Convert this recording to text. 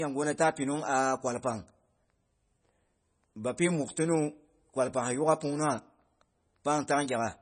ngu na ta pinung a kwalpang bapi muktini wu, kwalpang hi yu'gha pungnungha, pang tang gyak'gha.